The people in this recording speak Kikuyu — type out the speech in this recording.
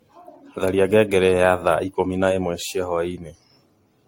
tharia ngengere ya thaa ikũmi na ĩmwe cia hwaĩinĩ